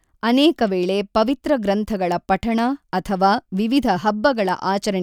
ಅನೇಕವೇಳೆ ಪವಿತ್ರ ಗ್ರಂಥಗಳ ಪಠಣ ಅಥವಾ ವಿವಿಧ ಹಬ್ಬಗಳ ಆಚರಣೆಯ